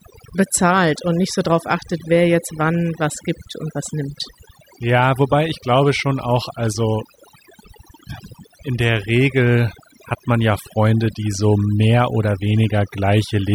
bezahlt und nicht so darauf achtet, wer jetzt wann was gibt und was nimmt. Ja, wobei ich glaube schon auch, also in der Regel hat man ja Freunde, die so mehr oder weniger gleiche